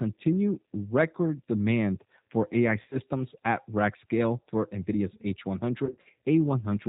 continue record demand for AI systems at rack scale for NVIDIA's H100, A100,